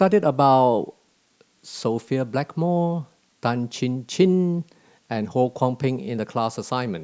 studied about Sophia Blackmore Tan Chin Chin and Ho Kwon Ping in the class assignment